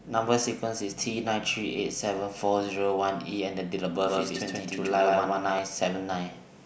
Number sequence IS T nine three eight seven four Zero one E and Date of birth IS twenty July one nine seven nine